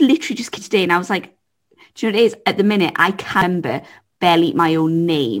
literally just today, and I was like, do you know what it is? At the minute, I cannot remember barely my own name.